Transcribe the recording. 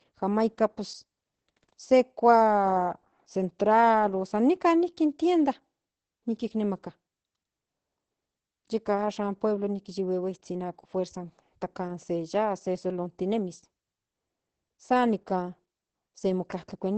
jamaica pues se kua central o san niki tienda niki nemaka yeka ashan ni pueblo huehuezhin ako fuerza se yas solontinemis san nikan se motlakuentinemi